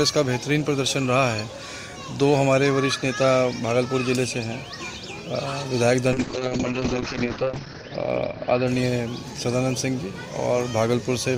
का बेहतरीन प्रदर्शन रहा है दो हमारे वरिष्ठ नेता भागलपुर ज़िले से हैं विधायक धन मंडल दल के नेता आदरणीय सदानंद सिंह जी और भागलपुर से